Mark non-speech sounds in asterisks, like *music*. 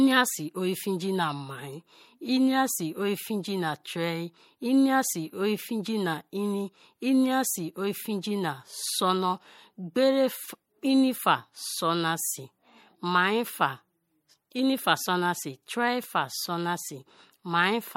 iniasi oye fingi na mai, iniasi oye fingi na tre, iniasi oye fingi na ini, iniasi oye fingi na sono, *hesitation* inifa sono si, maifa, inifa sono si, tre fa sono si, maifa